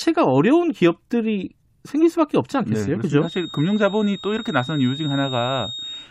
어려운 기업들이 생길 수밖에 없지 않겠어요? 네, 그죠? 사실 금융자본이 또 이렇게 나선 이유 중 하나가